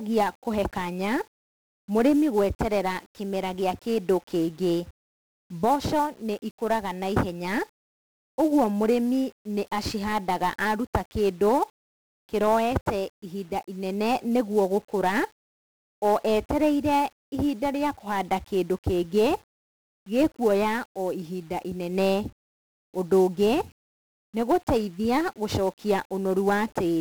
kũhe kanya mũrĩmi gweterera kĩmera gĩa kĩndũ kĩngĩ. Mboco nĩikũraga na ihenya, ũguo mũrĩmi nĩ acihandaga aruta kĩndũ kĩroete ihinda inene nĩguo gũkũra, o etereire ihinda rĩa kũhanda kĩndũ kĩngĩ gĩkuoya o hinda inene. Ũndũ ũngĩ, nĩgũteithia gũcokia ũnoru wa tĩri.